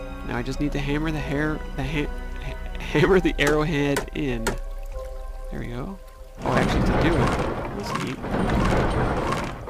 Now I just need to hammer the hair, the ha hammer the arrowhead in. There we go. Oh, I actually to do it. That's neat. I'm